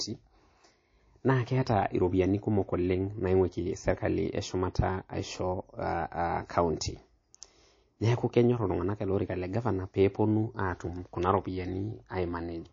naa keeta iropiani kumok oleng' naing'wakie serkali e shumata aisho kaunti. Neaku kenyor iltung'anak ele orika le gavana pee epuoni aatum kuna rupiani aimanej